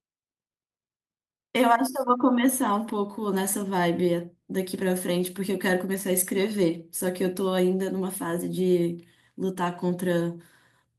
Eu acho que eu vou começar um pouco nessa vibe daqui pra frente, porque eu quero começar a escrever. Só que eu tô ainda numa fase de lutar contra